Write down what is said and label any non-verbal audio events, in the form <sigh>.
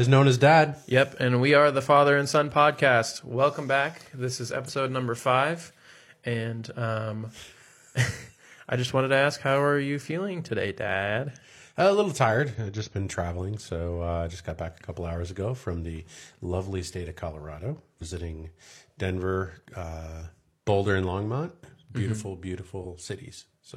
known as Dad. Yep, and we are the Father and Son podcast. Welcome back. This is episode number five, and um, <laughs> I just wanted to ask, how are you feeling today, Dad? Uh, a little tired. i just been traveling, so uh, I uh, just got back a couple hours ago from the lovely state of Colorado, visiting Denver, uh, Boulder, and Longmont. Mm-hmm. Beautiful, mm-hmm. beautiful cities.